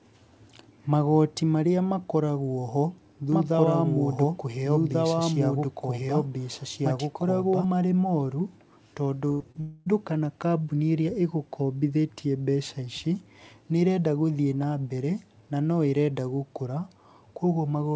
Magoti marĩa makoragwo ho thutha wa mũndũ kũheo mbeca cia gũkomba, matikoragwo marĩ moru tondũ, kana kambuni ĩrĩa ĩgũkombithĩtie mbeca ici, nĩ ĩrenda gũthiĩ na mbere na no ĩrenda gũkũra, koguo magoti